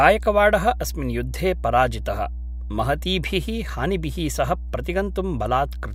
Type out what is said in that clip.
गायकवाडः अस्मिन् युद्धे पराजितः, महतीभिः हानिभिः सह प्रतिगन्तुम् बलात्कृतः।